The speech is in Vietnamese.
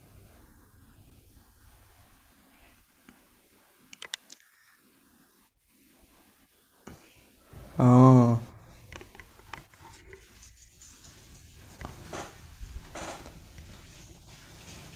ờ.